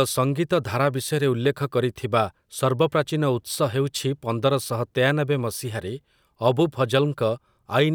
ସଂଗୀତ ଧାରା ବିଷୟରେ ଉଲ୍ଲେଖ କରିଥିବା ସର୍ବପ୍ରାଚୀନ ଉତ୍ସ ହେଉଛି ପନ୍ଦରଶହ ତେୟାନବେ ମସିହାରେ ଅବୁ ଫଜଲ୍‌ଙ୍କ 'ଆଇନ୍